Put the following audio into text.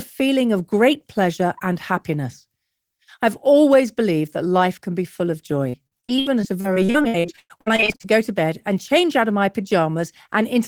feeling of great pleasure and happiness. I've always believed that life can be full of joy, even at a very young age when I used to go to bed and change out of my pajamas and into